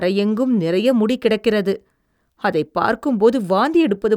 தரையெங்கும் நிறைய முடி கிடக்கிறது. அதைப் பார்க்கும்போது வாந்தி எடுப்பதுபோல்